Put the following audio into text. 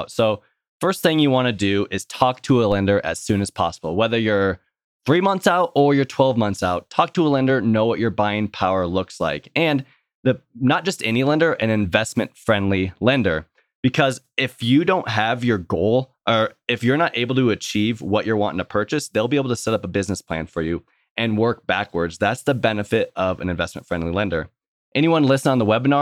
So, first thing you want to do is talk to a lender as soon as possible, whether you're three months out or you're 12 months out, talk to a lender, know what your buying power looks like. And the, not just any lender, an investment friendly lender. Because if you don't have your goal or if you're not able to achieve what you're wanting to purchase, they'll be able to set up a business plan for you and work backwards. That's the benefit of an investment friendly lender. Anyone listening on the webinar,